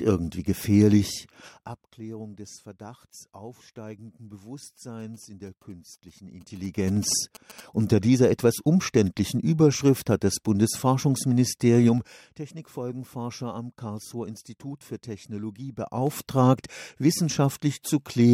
irgendwie gefährlich. Abklärung des Verdachts aufsteigenden Bewusstseins in der künstlichen Intelligenz. Unter dieser etwas umständlichen Überschrift hat das Bundesforschungsministerium Technikfolgenforscher am Karlsruher Institut für Technologie beauftragt, wissenschaftlich zu klären,